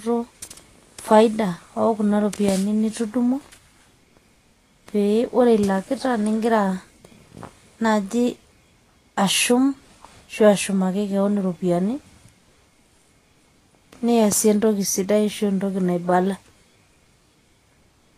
faida oo kuna ropiani nitudumua pee ore ilakita ning'ira naaji ashum ashu ashumaki keon iropiani, niasie entoki sidai ashuu entoki naibala.